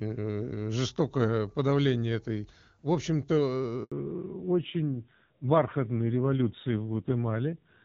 э, жестокое подавление этой, в общем-то, э, очень бархатной революции в Гватемале.